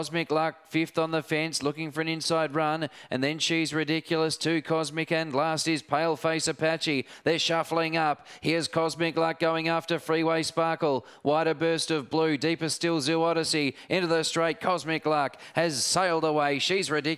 Cosmic Luck, fifth on the fence, looking for an inside run. And then she's ridiculous too, Cosmic. And last is Paleface Apache. They're shuffling up. Here's Cosmic Luck going after Freeway Sparkle. Wider Burst of Blue, deeper still, Zoo Odyssey. Into the straight, Cosmic Luck has sailed away. She's